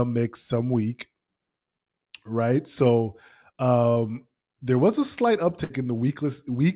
mixed, some weak, right? So, um, there was a slight uptick in the weekless,